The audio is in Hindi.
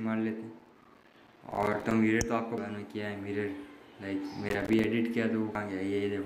मार लेते हैं और तो मिरर तो आपको बार ना किया है मिरर लाइक मेरा भी एडिट किया तो कहाँ गया ये देखो